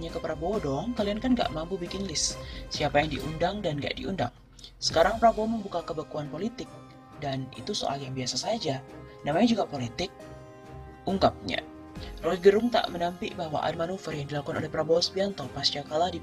ke Prabowo dong, kalian kan gak mampu bikin list siapa yang diundang dan gak diundang. Sekarang Prabowo membuka kebekuan politik, dan itu soal yang biasa saja. Namanya juga politik, ungkapnya. Roy Gerung tak menampik bahwa ada manuver yang dilakukan oleh Prabowo Subianto pasca kalah di